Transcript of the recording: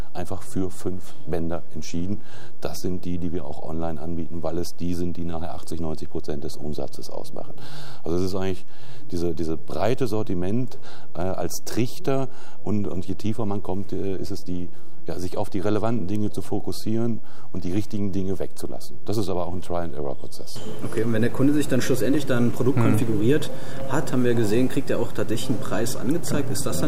einfach für fünf Bänder entschieden. Das sind die, die wir auch online anbieten, weil es die sind, die nachher 80, 90 Prozent des Umsatzes ausmachen. Also es ist eigentlich diese, diese breite Sortiment äh, als Trichter und, und je tiefer man kommt, äh, ist es die ja, sich auf die relevanten Dinge zu fokussieren und die richtigen Dinge wegzulassen. Das ist aber auch ein Trial-and-Error-Prozess. Okay, und wenn der Kunde sich dann schlussendlich dann ein Produkt hm. konfiguriert hat, haben wir gesehen, kriegt er auch tatsächlich einen Preis angezeigt. Ist das dann